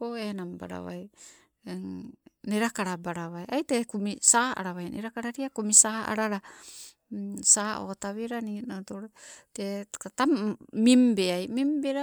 enangbalawai, nelakala balawai ii, tee kumi saa alawai nelakalalea, kumi sa alala sa otawela ninang tolo, tee ka tang, ming beai, minbela